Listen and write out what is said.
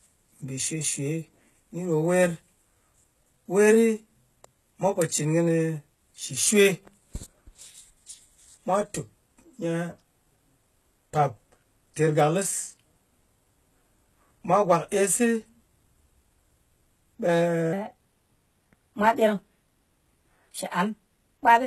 mbì shwe-shwe nyi ɗo wer. Weri, mwa pò cɨn kɨnɨ shɨ shwe. Mwa tǝp, ter gaklɨs. Mwa gwak esi, ɓe mwa ɓyirng shɨ am ɓwap ɓɨ.